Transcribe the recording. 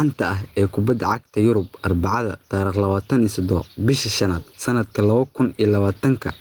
xanta ah ee kubada cagta Yurub Arbacada 27.05.2020: